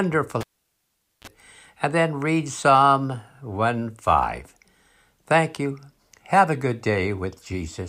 wonderful it. And then read Psalm 1 5. Thank you. Have a good day with Jesus